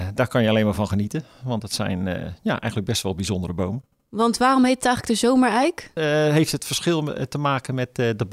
daar kan je alleen maar van genieten, want het zijn ja, eigenlijk best wel bijzondere bomen. Want waarom heet het de zomereik? heeft het verschil te maken met de